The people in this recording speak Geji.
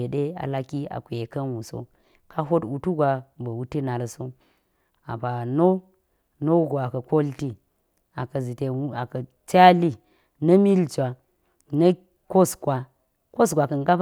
ɗe a laki a kweka̱n wu so. Ka hot wutu gwa ba̱ wutu na so apaa no, no wugo aka̱ kolti aka̱ zi ten wu aka̱ cali na̱ mil jwa na̱ kos gwa. Kos gwaka̱n ka